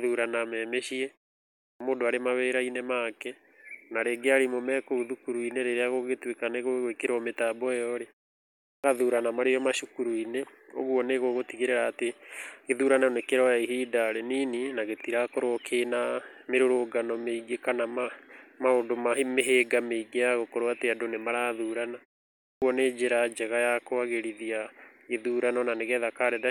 magathũrana me mĩciĩ mũndũ arĩ mawĩra-inĩ make, na ringĩ arimũ me kũu thukuru-inĩ rĩrĩa gũgũtũika nĩgũgwĩkĩrwo mĩtambo iyo magathũrana marĩ oma cukuru-inĩ. Ũguo nĩ gũgũtigĩrĩra atĩ gĩthũrano nĩkĩroya ihinda rĩnini na gĩtĩrakorwo kĩna mĩrũrũngano mĩingĩ kana maũndũ ma mĩhĩnga mĩingĩ yagũkorwo atĩ andũ nĩmarathũrana, ũguo nĩ njĩra njega ya kwagĩrĩthĩa gĩthũrano na nĩgetha karenda